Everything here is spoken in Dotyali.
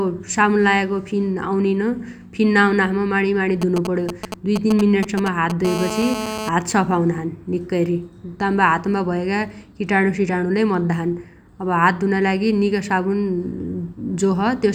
साबुन लायगो फिन आउनिन फिन नआउनासम्म माणीमाणी धुनुपण्यो । दुइ तिन मिनेटसम्म हात धोएपछि हात सफा हुनाछन् निक्कैरी । ताम्बा हातम्बा भएगा किटाणुसिटाणु लै मद्दाछन् । अब हात धुनाइ लागि निगो साबुन जो छ त्यो